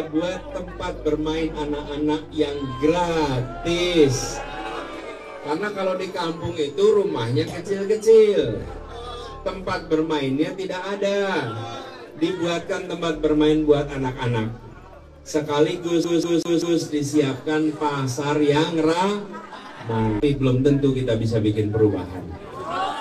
buat tempat bermain anak-anak yang gratis. Karena kalau di kampung itu rumahnya kecil-kecil. Tempat bermainnya tidak ada. Dibuatkan tempat bermain buat anak-anak. Sekaligus disiapkan pasar yang ramah Tapi Belum tentu kita bisa bikin perubahan.